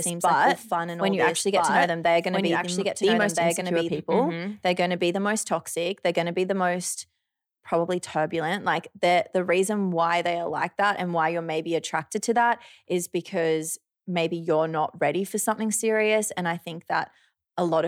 seems like all fun and all this, but when you actually get to know them, they are going to be the, the most insecure people. Mm-hmm. They're going to be the most toxic. They're going to be the most probably turbulent. Like the the reason why they are like that and why you're maybe attracted to that is because maybe you're not ready for something serious. And I think that a lot